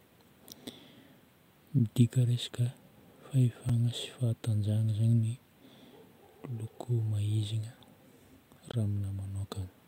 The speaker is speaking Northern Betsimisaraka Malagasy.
Midika resaka fahefagna sy fahatanjahagna zagny ny loko mahizina raha aminahy manokagna.